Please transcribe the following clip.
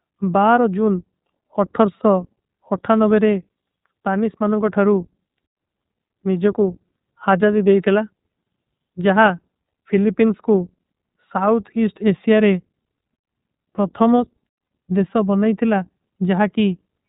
ବାର ଜୁନ ଅଠର ସୋ ଅଠା ନଵେରେ ସ୍ପାନିସ ମାନୋଂ କୋ ଧାରୂ। ମିଝେ କୋ ଆଜାଜୀ ଦେଈ ଥେଲା ଜହାଁ ଫିଲିପିନ୍ସ କୋ ସାଊଥ ଇସ୍ଟ। ଏସିଯାରେ ପ୍ରଧମୋତ ଦେଶା ବନନେ ଥେଲା ଜହାଁ କୀ।